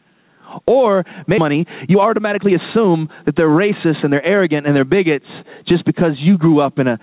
Or maybe money, you automatically assume that they're racist and they're arrogant and they're bigots just because you grew up in a